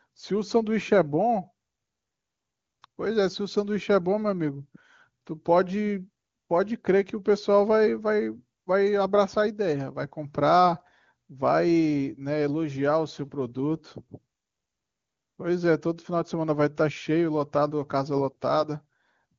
Se o sanduíche é bom, pois é, se o sanduíche é bom, meu amigo, tu pode pode crer que o pessoal vai vai vai abraçar a ideia, vai comprar, vai, né, elogiar o seu produto. Pois é, todo final de semana vai estar cheio, lotado, a casa lotada.